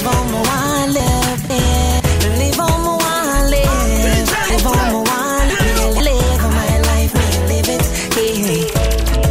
on my live Live on my live Live on my